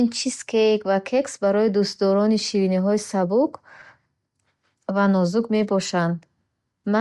чискейк ва кекс барои дӯстдорони шириниҳои сабук ва нозук мебошанд.